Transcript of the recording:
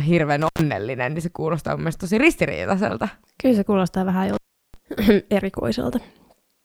hirveän onnellinen, niin se kuulostaa mun mielestä tosi ristiriitaiselta. Kyllä se kuulostaa vähän erikoiselta.